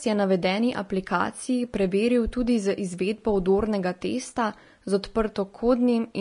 je navedeni aplikaciji preveril tudi z izvedbo vdornega testa z odprtokodnim